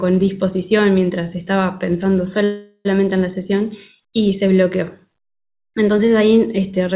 con disposición mientras estaba pensando solamente en la sesión y se bloqueó. Entonces ahí este,